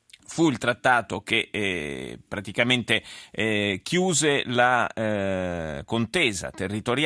fu il trattato che eh, praticamente eh, chiuse la eh, contesa territoriale